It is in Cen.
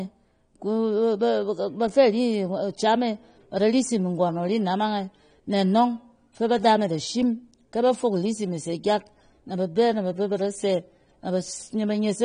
bafɛ ari acham e ba da risim nfɛ ari anamang e na anɔng fɛ bada me da shim ke ba fok irisim e se gyat na ba be ba de ba da sɛ, na ba nyyeseng